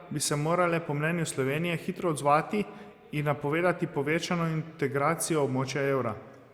bi se morale po mnenju Slovenije hitro odzvati in napovedati povečano integracijo območja evra.